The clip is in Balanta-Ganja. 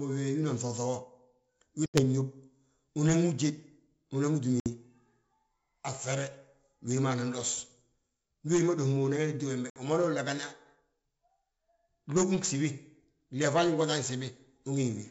bo winan nŧooŧa wo. Uu ñób, unanwi jéd, unan wi túm a fŧere wédi ma nan dos. Ndi wédi ma dos mo, unan yaa tíw wembe umada wi lagana, glooguŋ gsibi, glee faajingooda han nsibi, ungi ngi wi.